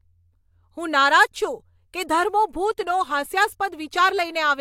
હું નારાજ છું કે ધર્મો ભૂતનો હાસ્યાસ્પદ વિચાર લઈને